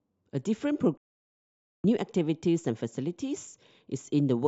a different programme new activities and facilities is in the